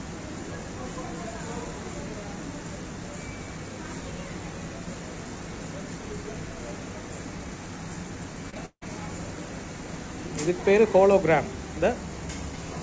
இதுக்கு பேர் ஹோலோகிராம் இந்த